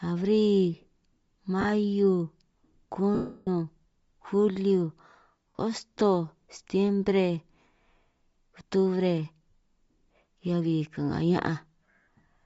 abril, mahiu, kunio, juliu, hosto, stiembre, tubre, heabi ka'nga ña'anj,